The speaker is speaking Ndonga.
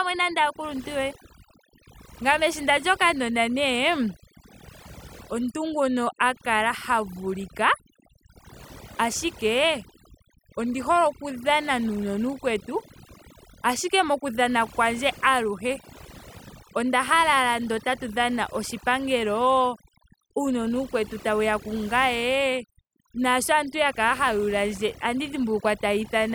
pamwe nande aakuluntu yoye. Ngame sho ndali okanona nee omuntu nguno ha kala ha vulika. ashike ondi hole oku dhana naanona ooyakwetu. ashike moku dhana kwandje aluhe onda hala ashike ngeno otatu dhana oshipangelo. uunona uukwetu tawuya kungame. naasho aantu ya kala haya ulandje ote dhimbulukwa taya